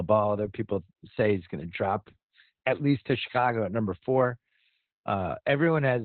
Ball. Other people say he's going to drop at least to Chicago at number four. Uh, everyone has